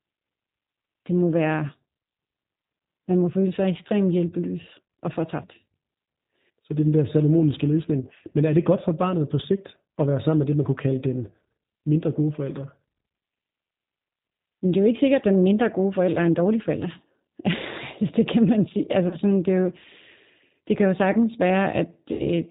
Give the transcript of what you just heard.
det må være, man må føle sig ekstremt hjælpeløs og fortabt. Så det er den der salomoniske løsning. Men er det godt for barnet på sigt at være sammen med det, man kunne kalde den mindre gode forældre? Men det er jo ikke sikkert, at den mindre gode forælder er en dårlig forælder. Altså, det kan man sige. Altså sådan, det, er jo, det kan jo sagtens være, at øh,